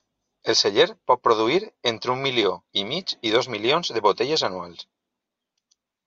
El celler pot produir entre un milió i mig i dos milions de botelles anuals.